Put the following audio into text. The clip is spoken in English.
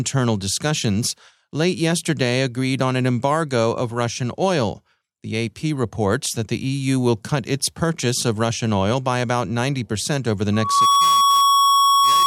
internal discussions, late yesterday agreed on an embargo of Russian oil. The AP reports that the EU will cut its purchase of Russian oil by about 90% over the next six months. Reuters